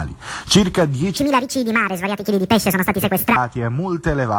Circa 10.000 ricci di mare, e svariati chili di pesce sono stati sequestrati e multe elevate